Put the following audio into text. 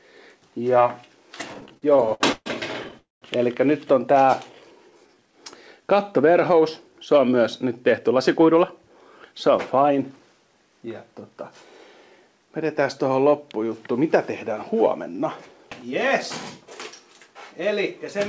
Ja joo. Eli nyt on tää kattoverhous. Se on myös nyt tehty lasikuidulla. Se on fine. Ja tota, vedetään tuohon loppujuttu. Mitä tehdään huomenna? Yes! Eli se